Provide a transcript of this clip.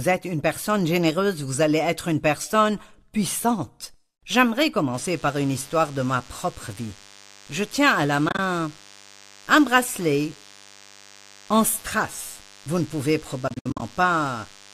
êtes une personne généreuse, vous allez être une personne puissante. J'aimerais commencer par une histoire de ma propre vie. Je tiens à la main un bracelet en strass. Vous ne pouvez probablement pas